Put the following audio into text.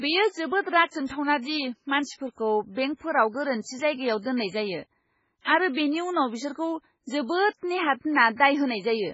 बेयो जोबोद राग जोंथावना दि मानसिफोरखौ बेंकफोराव गोरोन्थि जायगायाव दोननाय जायो, आरो बेनि उनाव बिसोरखौ जोबोद नेहाथ होनना दाय होनाय जायो।